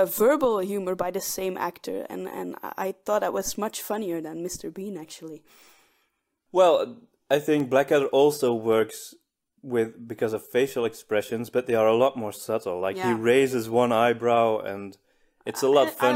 verbal humor by the same actor, and, and I thought that was much funnier than Mr. Bean actually. Well, I think Blackadder also works with because of facial expressions, but they are a lot more subtle. Like yeah. he raises one eyebrow, and it's a lot funnier.